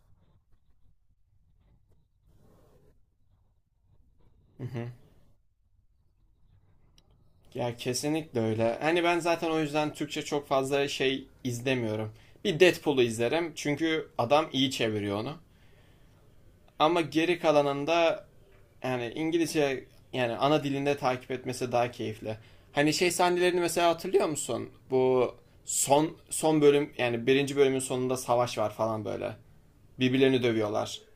Ya kesinlikle öyle. Hani ben zaten o yüzden Türkçe çok fazla şey izlemiyorum. Bir Deadpool'u izlerim çünkü adam iyi çeviriyor onu. Ama geri kalanında yani İngilizce yani ana dilinde takip etmesi daha keyifli. Hani şey sahnelerini mesela hatırlıyor musun? Bu son son bölüm yani birinci bölümün sonunda savaş var falan böyle. Birbirlerini dövüyorlar.